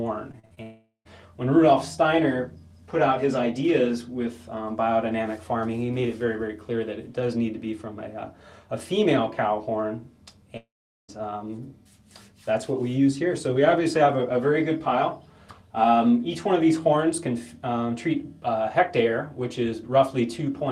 horn. when Rudolf Steiner put out his ideas with um, biodynamic farming, he made it very, very clear that it does need to be from a, uh, a female cow horn um, that's what we use here. So we obviously have a, a very good pile. Um, each one of these horns can um, treat a uh, hectare, which is roughly